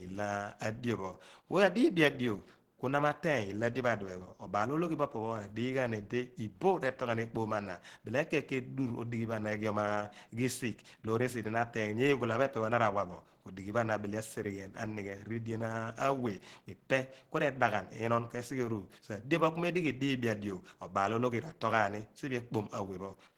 ilo a dio pho a diibi adio ku na ma teeny ilo adio pho obaal olooghi pho a popho r`adigha ni idi libo retool ghan ekpomo ana beleg keen edurr odighi pho ana ighiom risigh looresi di na ateeny ni eegho la pho ephe pho na ra wa bo. Odighiro ana abile asereghuan, anighe ridien aweh ipe ku rema ghan inon ke sighe eru dio pho ku me dighi diibi adio obaal ologhi ra itool ghan i siphe ekpomo a we pho